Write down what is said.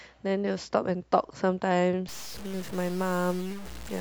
then they will stop and talk sometimes with my mum